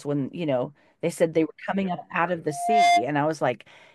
when, you know, they said they were coming up out of the sea. And I was like,